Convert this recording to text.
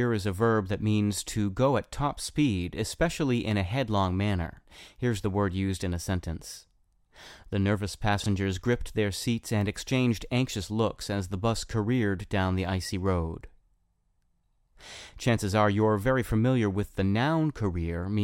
is a verb that means to go at top speed, especially in a headlong manner. Here's the word used in a sentence. The nervous passengers gripped their seats and exchanged anxious looks as the bus careered down the icy road. Chances are you're very familiar with the noun career,